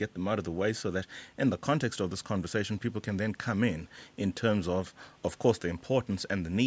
get them out of the way so that, in the context of this conversation, people can then come in in terms of, of course, the importance and the need